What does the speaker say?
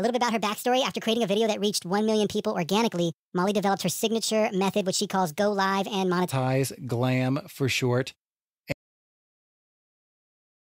little bit about her backstory. After creating a video that reached 1 million people organically, Molly developed her signature method, which she calls Go Live and Monetize, GLAM for short. expertise